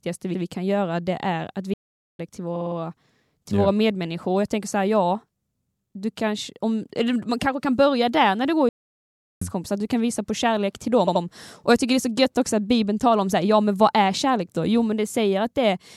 viktigaste vi kan göra det är att visa kärlek till våra, till yeah. våra medmänniskor. Jag tänker så här, ja, du kanske, om, man kanske kan börja där när du går i klasskompisar, att du kan visa på kärlek till dem. Och jag tycker det är så gött också att Bibeln talar om så här, ja men vad är kärlek då? Jo men det säger att det är